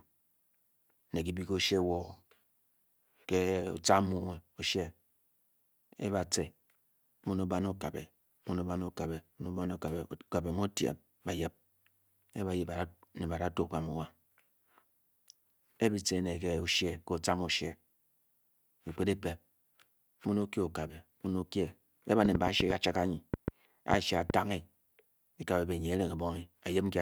oshie mmen nnuli okobe nmu abilo okabe para tube a be ter me le otan oshie mpke re bem mun oke anabe a banel miba ashie adwel beteng banye oiye nke